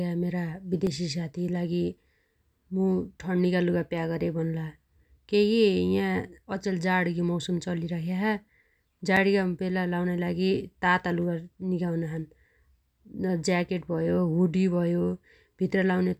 मेरा विदेशी साथी लागि मु ठण्नीगा लुगा प्याक अरेइ भनुला केइगी या अचेल जाडीगी मौसम चलिराख्या छ । जाडिगा बेला लाउनाइ लागि ताता लुगा निगा हुनाछन् । ज्याकेट भयो हुडी भयो भित्र लाउन्या